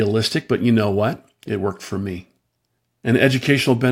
idealistic, but you know what? It worked for me. And educational